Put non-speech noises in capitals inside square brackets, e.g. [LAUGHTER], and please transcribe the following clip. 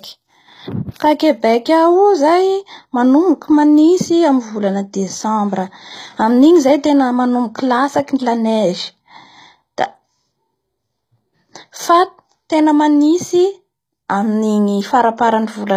[NOISE] Ka i Quebec ao io zany manombony manitsy amin'ny volana. Desambra amin'igny zay tena manomboky latsaky ny la neige da fa tena manintsy amin'nigny frafaran'ny volana Desambra igny. Fe tena manitsy avao koa ny a Kanada agny amin'ny volana volana fevrier igny moins dix neuf virgule